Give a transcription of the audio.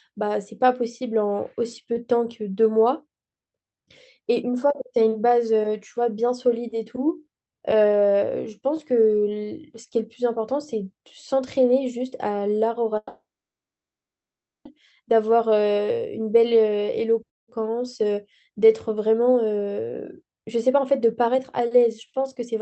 bah, c'est pas possible en aussi peu de temps que deux mois. Et une fois que tu as une base, euh, tu vois, bien solide et tout, euh, je pense que l- ce qui est le plus important, c'est de s'entraîner juste à l'art oratoire, d'avoir euh, une belle euh, éloquence, euh, d'être vraiment, euh, je sais pas, en fait, de paraître à l'aise. Je pense que c'est